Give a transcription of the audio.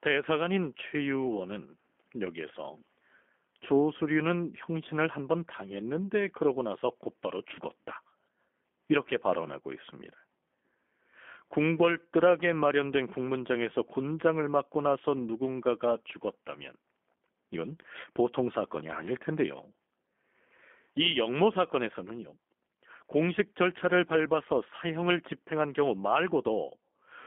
대사관인 최유원은 여기에서 조수류는 형신을 한 번 당했는데 그러고 나서 곧바로 죽었다. 이렇게 발언하고 있습니다. 궁궐뜰하게 마련된 국문장에서 곤장을 맞고 나서 누군가가 죽었다면 이건 보통 사건이 아닐 텐데요. 이 영모 사건에서는요. 공식 절차를 밟아서 사형을 집행한 경우 말고도